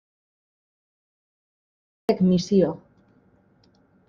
geratzea, hainbatek misio.